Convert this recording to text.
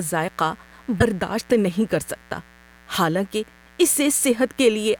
ذائقہ برداشت نہیں کر سکتا حالانکہ اسے صحت کے لیے